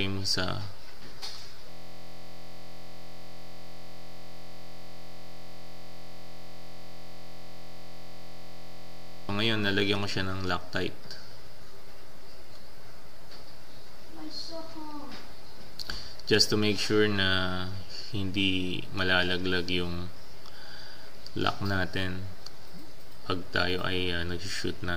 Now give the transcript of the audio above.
mo sa ngayon, nalagyan ko siya ng Loctite. Just to make sure na hindi malalaglag yung lock natin pag tayo ay uh, nag-shoot na.